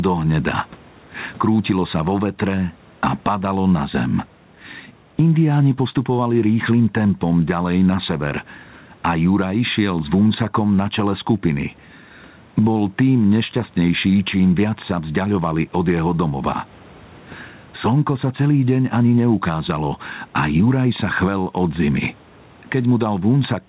do hneda. Krútilo sa vo vetre a padalo na zem. Indiáni postupovali rýchlým tempom ďalej na sever a Jura išiel s vúnsakom na čele skupiny. Bol tým nešťastnejší, čím viac sa vzdialovali od jeho domova. Slnko sa celý deň ani neukázalo a Juraj sa chvel od zimy. Keď mu dal vúnca